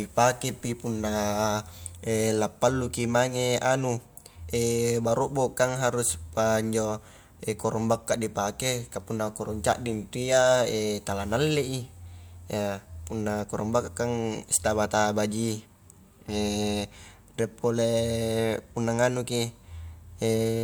dipakepi punna la palluki mange anu, barobbo kang haruspa njo korong bakka dipake, ka punna korong caddi intu iya tala na allei, ya punna korong bakka kan sitaba-tabaji, rie pole, punna nganuki